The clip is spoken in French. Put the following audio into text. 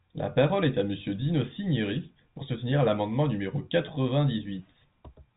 La parole est à Monsieur Dino Cinieri, pour soutenir l’amendement numéro quatre-vingt-dix-huit.